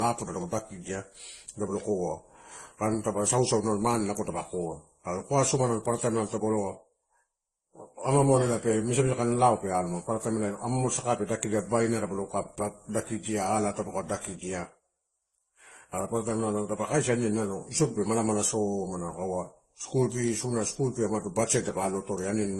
opoda dapalo daki ia lago dapa koa. An dapa sausau mane lago dapa koa. Are koa soma paparataim mamalo saka pe a muamarela pe misamisa pe kaunalauope paparataim amu saka pe dakia babainia dapakolo pa dakikia, ala dapaka dakidia. Are paparataim dapakaisi niani nalo isogu pe malamala soma na oua skul fee, sunala skul fee umado batjet dapa alo atoria aniani